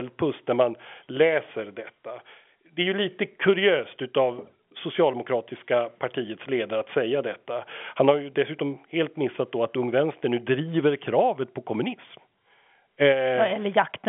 puss när man läser detta. Det är ju lite kuriöst av socialdemokratiska partiets ledare att säga detta. Han har ju dessutom helt missat då att Ung Vänster nu driver kravet på kommunism. Eh, eller jakten